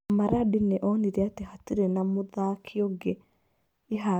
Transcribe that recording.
Maradi nĩ onire atĩ hatirĩ na mũthaki ũngĩ